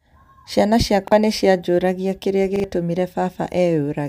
Ciana ciakwa nĩ cianjũragia kĩrĩa gĩatũmire baba eyũrage.